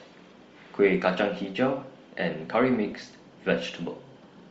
Kueh Kacang Hijau and Curry Mixed Vegetable